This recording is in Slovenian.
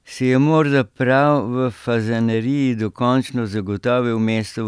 Si je morda prav v Fazaneriji dokončno zagotovil mesto